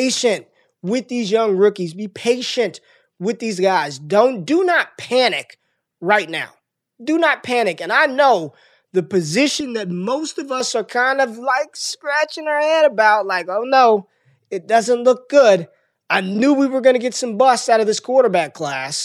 patient with these young rookies. Be patient with these guys. Don't do not panic right now. Do not panic. And I know the position that most of us are kind of like scratching our head about, like, oh no, it doesn't look good. I knew we were going to get some busts out of this quarterback class.